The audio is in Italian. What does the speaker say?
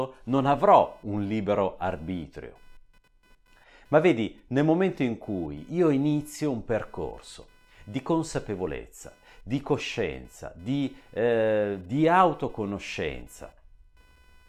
non avrò un libero arbitrio. Ma vedi, nel momento in cui io inizio un percorso di consapevolezza, di coscienza, di, eh, di autoconoscenza,